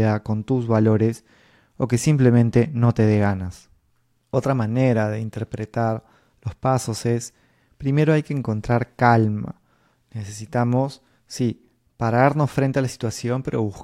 con tus valores o que simplemente no te dé ganas. Otra manera de interpretar los pasos es, primero hay que encontrar calma. Necesitamos, sí, pararnos frente a la situación, pero